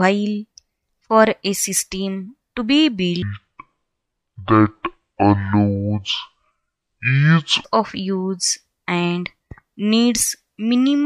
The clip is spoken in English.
while for a system to be built that allows ease of use and needs minimal